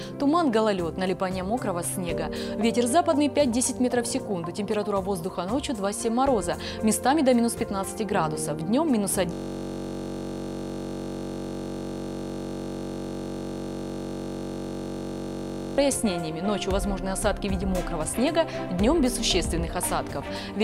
туман, гололед, налипание мокрого снега. Ветер западный 5-10 метров в секунду, температура воздуха ночью 2-7 мороза, местами до минус 15 градусов, днем минус 1, прояснениями. Ночью возможны осадки в виде мокрого снега, днем без существенных осадков.